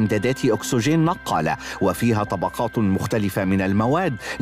بإمدادات أكسجين نقالة وفيها طبقات مختلفة من المواد